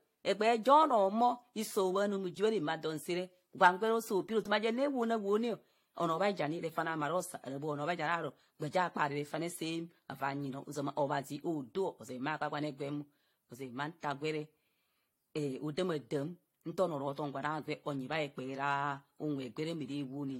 egbee jo noo humo hiso obhaama moji bha, ramaa don. saa re gwen gwere oso pirii, ozama yen rewon awone o anvo bhaijani refane amarosaa ara bhoa onoo bhaijani aro gba jie kpaare refanie ewaa nyi no, ozama obhazi oodoo ọ ozee bha gwagwane gwan mo. ozee bhanta gwere ouamadam nta noo ora tam gwema gwe onyi bha kperee unwe gwere maa rewoone